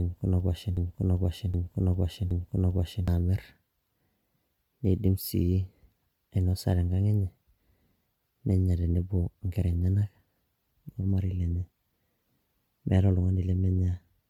amirr neidim sii ainosa tenkang enye nenya tenebo onkera enyenak ormarei lenye meeta oltung'ani lemenya